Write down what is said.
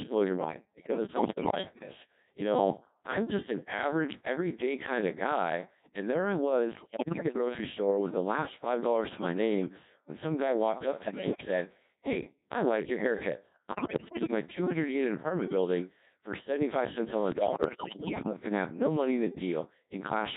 blows your mind. It goes something like this You know, I'm just an average, everyday kind of guy. And there I was standing in the grocery store with the last $5 to my name when some guy walked up to me and said, Hey, I like your haircut. I'm going to sell you my 200 unit apartment building for 75 cents on the dollar so you can have no money in the deal and cash